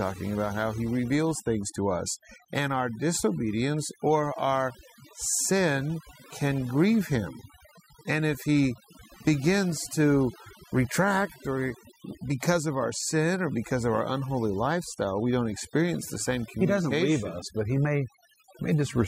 talking about how He reveals things to us, and our disobedience or our sin can grieve Him. And if he begins to retract or because of our sin or because of our unholy lifestyle, we don't experience the same communication. He doesn't leave us, but he may may just